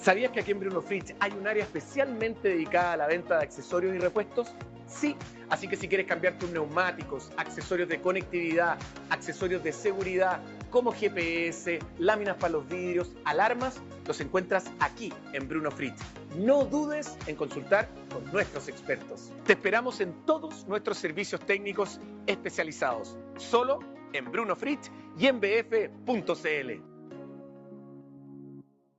¿Sabías que aquí en Bruno Fritz hay un área especialmente dedicada a la venta de accesorios y repuestos? Sí, así que si quieres cambiar tus neumáticos, accesorios de conectividad, accesorios de seguridad, como GPS, láminas para los vidrios, alarmas, los encuentras aquí en Bruno Fritz. No dudes en consultar con nuestros expertos. Te esperamos en todos nuestros servicios técnicos especializados, solo en Bruno Fritz y en bf.cl.